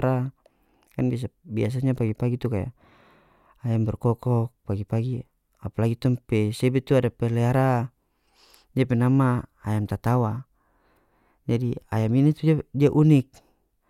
kan biasa biasanya pagi-pagi itu kaya ayam berkokok pagi-pagi apalagi tong pe sebe tu ada pelihara depe nama ayam tatawa jadi ayam ini tu dia dia unik